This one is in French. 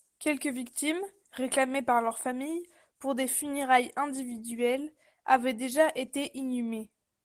Quelques victimes, réclamées par leurs familles, pour des funérailles individuelles, avaient déjà été inhumées.